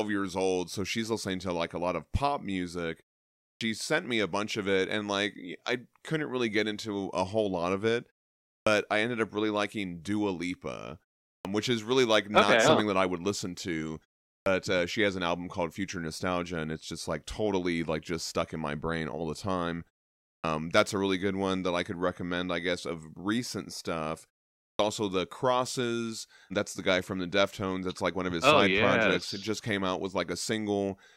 years old, so she's listening to like a lot of pop music she sent me a bunch of it and like I couldn't really get into a whole lot of it, but I ended up really liking Dua Lipa. Um, which is really like not okay, something yeah. that I would listen to, but uh, she has an album called Future Nostalgia, and it's just like totally like just stuck in my brain all the time. Um, that's a really good one that I could recommend, I guess, of recent stuff. also the Crosses. That's the guy from the Deftones. That's like one of his oh, side yes. projects. It just came out with like a single